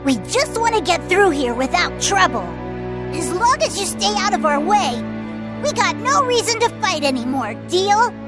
we just want to get through here without trouble. As long as you stay out of our way, we got no reason to fight anymore, deal?